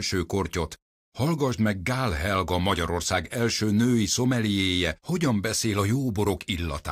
első kortyot, hallgassd meg Gál Helga Magyarország első női szomeliéje, hogyan beszél a jó borok